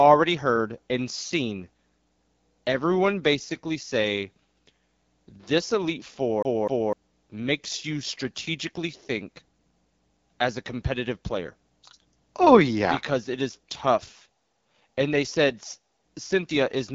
already heard and seen everyone basically say this Elite Four makes you strategically think as a competitive player. Oh yeah. Because it is tough. And they said Cynthia is